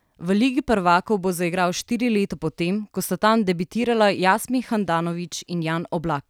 V ligi prvakov bo zaigral štiri leta po tem, ko sta tam debitirala Jasmin Handanović in Jan Oblak.